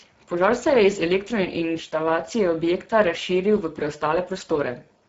Požar se je iz elektroinštalacije objekta razširil v preostale prostore.